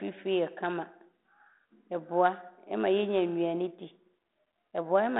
fifiri yɛ kama. Ɔboa ma yɛnya nnuane di. Ɔboa ma